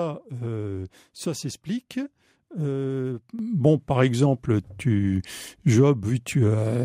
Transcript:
euh, ça s'explique bon par exemple tu Job oui tu as